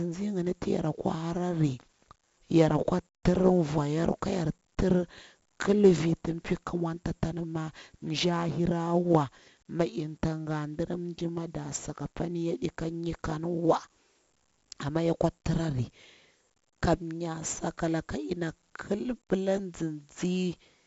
nzinzi nga ni ta yara kwa harari, yara kwa thar vu yaru, kayar thar ƙal vitu piku ƙa munta, kam nya mji ɗe hirari wa, mi in ta ga ndirar mji da saka pani, yaɗi ka nikan wa, amma ya kwa tarari kamyar sakalaka, inna kalɓela nzinzi